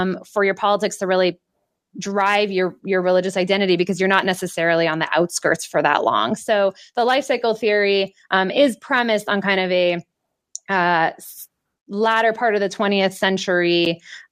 for your politics to really drive your your religious identity because you're not necessarily on the outskirts for that long. So the life cycle theory um, is premised on kind of a uh, latter part of the 20th century